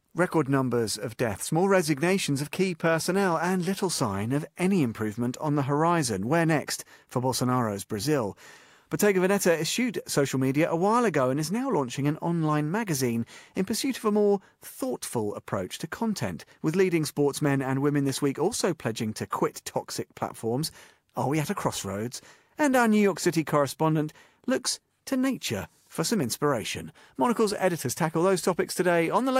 record numbers of deaths, more resignations of key personnel, and little sign of any improvement on the horizon. Where next for Bolsonaro's Brazil? Bottega Veneta eschewed social media a while ago and is now launching an online magazine in pursuit of a more thoughtful approach to content, with leading sportsmen and women this week also pledging to quit toxic platforms. Are we at a crossroads? And our New York City correspondent looks to nature for some inspiration. Monocle's editors tackle those topics today on the